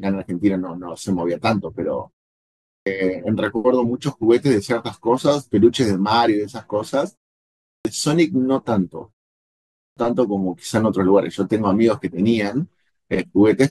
acá en Argentina no, no se movía tanto, pero eh, en- recuerdo muchos juguetes de ciertas cosas, peluches de Mario y esas cosas, de Sonic no tanto tanto como quizá en otros lugares. Yo tengo amigos que tenían eh, juguetes,